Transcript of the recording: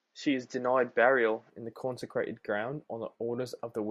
She is denied burial in consecrated ground on the orders of the Widow